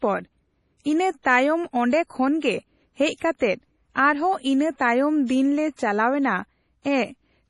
ᱤᱱᱟᱹ ᱛᱟᱭᱚᱢᱚᱸᱰᱮ ᱠᱷᱚᱱ ᱜᱮ ᱦᱮᱡ ᱠᱟᱛᱮᱫ ᱟᱨᱦᱚ ᱤᱱᱟᱹ ᱛᱟᱭᱚᱢ ᱫᱤᱱ ᱞᱮ ᱪᱟᱞᱟᱣ ᱮᱱᱟ ᱮᱸᱜ